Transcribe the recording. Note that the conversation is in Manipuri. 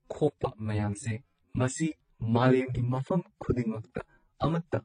ꯈꯣꯄ ꯃꯌꯥꯝꯁꯦ ꯃꯁꯤ ꯃꯥꯂꯦꯝꯒꯤ ꯃꯐꯝ ꯈꯨꯗꯤꯡꯃꯛꯇ ꯑꯃꯠꯇ